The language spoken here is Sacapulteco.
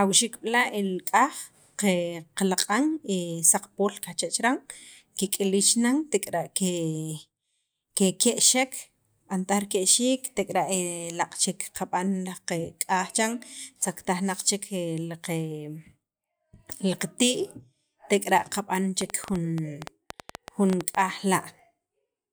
rajawxiik b'la' el k'aj qalaq'an saqpool kajcha chiran, kik'ilixnan tek'ara' ke ke'xek tek'ara' laaq' chek qab'an laj qak'aj chiran tzaqtajnaq chek li qatii' tek'ara' qab'an chek jun k'aj la'